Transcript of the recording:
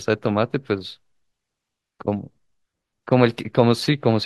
de tomate, pues... Como el que- como si, como si